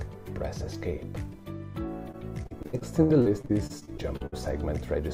press Escape. Next in the list is Jump to Segment Register